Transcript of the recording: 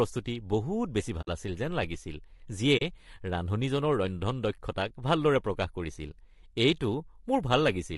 প্ৰস্তুতি বহুত বেছি ভাল আছিল যেন লাগিছিল যিয়ে ৰান্ধনীজনৰ ৰন্ধন দক্ষতাক ভালদৰে প্ৰকাশ কৰিছিল। এইটো মোৰ ভাল লাগিছিল।